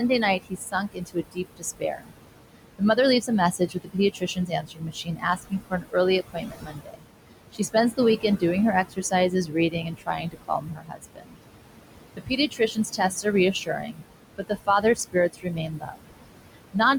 night, he's sunk into a deep despair. The mother leaves a message with the pediatrician's answering machine asking for an early appointment Monday. She spends the weekend doing her exercises, reading, and trying to calm her husband. The pediatrician's tests are reassuring, but the father's spirits remain low. Not